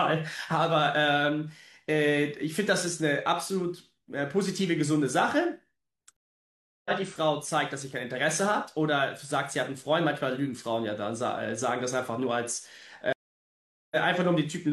Fall. Aber ähm, äh, ich finde, das ist eine absolut äh, positive, gesunde Sache. die Frau zeigt, dass sie kein Interesse hat oder sagt, sie hat einen Freund, manchmal lügen Frauen ja dann, sa- äh, sagen das einfach nur als einfach nur um die Typen